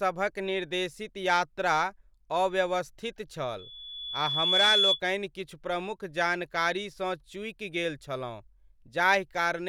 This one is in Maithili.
सभक निर्देशित यात्रा अव्यवस्थित छल आ हमरा लोकनि किछु प्रमुख जानकारीसँ चूकि गेल छलहुँ जाहि कारणेँ